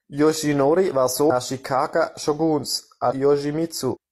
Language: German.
Yoshinori war Sohn Ashikaga-Shōguns, Yoshimitsu.